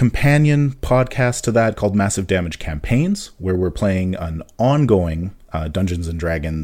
companion podcast to that called Massive Damage Campaigns, where we're playing an ongoing uh, Dungeons and Dragons